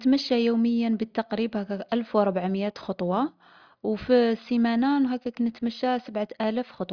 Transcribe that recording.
نتمشى يوميا بالتقريب هاكاك ألف و ربعمية خطوة. و في السيمانة نـ هاكاك نتمشى سبعة آلاف خطوة،